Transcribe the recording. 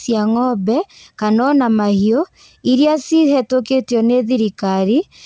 cia ng'ombe, kanona mahiũ, iria cihetũkĩtio nĩ thirikari,